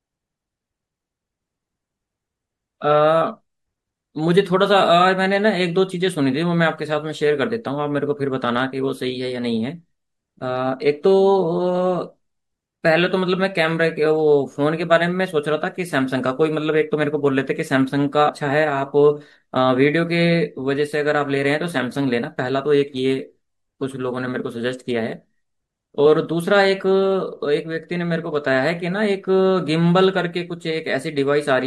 मुझे थोड़ा सा आ, मैंने ना एक दो चीजें सुनी थी वो मैं आपके साथ में शेयर कर देता हूँ आप मेरे को फिर बताना कि वो सही है या नहीं है आ, एक तो अ, पहले तो मतलब मैं कैमरे के वो फोन के बारे में मैं सोच रहा था कि सैमसंग का कोई मतलब एक तो मेरे को बोल रहे थे कि सैमसंग का अच्छा है आप अ, वीडियो के वजह से अगर आप ले रहे हैं तो सैमसंग लेना पहला तो एक ये कुछ लोगों ने मेरे को सजेस्ट किया है और दूसरा एक एक व्यक्ति ने मेरे को बताया है कि ना एक गिम्बल करके कुछ एक ऐसी डिवाइस आ रही